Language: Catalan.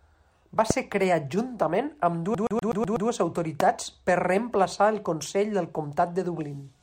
Va ser creat juntament amb dues autoritats per reemplaçar el Consell del Comtat de Dublín.